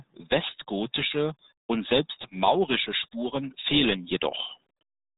westgotische und selbst maurische Spuren fehlen jedoch.